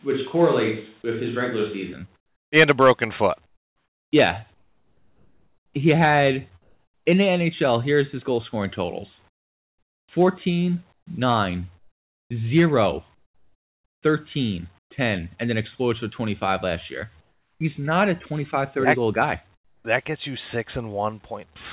which correlates with his regular season. And a broken foot. Yeah. He had in the NHL. Here's his goal scoring totals: 14, 9, 0, 13, 10, and then explodes to 25 last year. He's not a 25, 30 that, goal guy. That gets you six and one point.